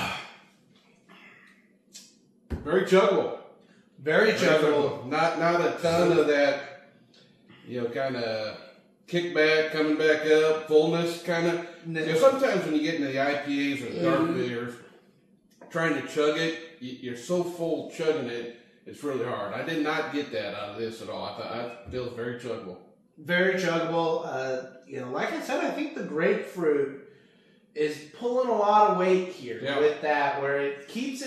Very chuggable, Very, chuggable. Not not a ton of that, you know, kind of kickback, coming back up, fullness kind of. No. You know, sometimes when you get into the IPAs or the dark mm. beers, trying to chug it, you're so full chugging it, it's really hard. I did not get that out of this at all. I thought I feels very chuggable. Very chuggable. Uh, you know, like I said, I think the grapefruit is pulling a lot of weight here with that, where it keeps